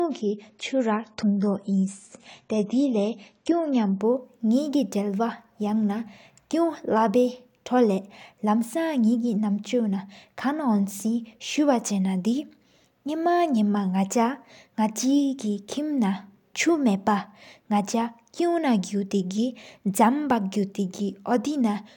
ཨོ་་དི་ཀུན་པུར་གི་ཆུ་ར་ཐུན་ཏོ་ཨིན། ཏེ་་ཀུང་ནམ་པོ་ནག་གི་ད་བ་ཀན་ེ་གུ་ན། ཡང་ན་ཀུང་རེན་ད་ཀ་བ་སུ་ལམ་ས། ནེ་གི་ནམ་ཆུ་ན་ཁཇ་དོད་ཆེ་ན་དི། ཉ་མ་ཉ་མ་ན་ཅ་ནག་ཅ་གི་ཀིམ་ན་ཆུ། མེ་པ་ནག་ཆ་ཀུང་ན་གུ་ཏེ་གི་འཆམ་ན།